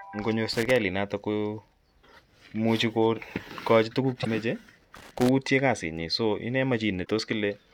ngonyor serikalinotok ko imuchi kokachi tuguk che mache koutye kasitnyi. So inendet ko ma chi ne tos kile